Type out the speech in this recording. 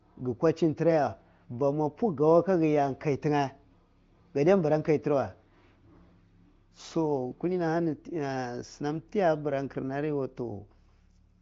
ki kwai jinni tira y aba mu bu giwa aka gay a ngai tin ye kada npara kai tira wey so kulini ahani sinam ti ya mbara kir ni waito